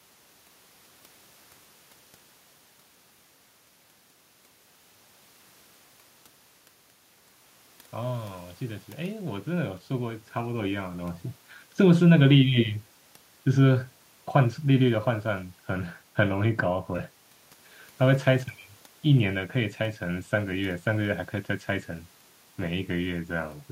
哦，我记得记得，哎，我真的有说过差不多一样的东西，是不是那个利率，就是换利率的换算很很容易搞混？它会拆成一年的可以拆成三个月，三个月还可以再拆成每一个月这样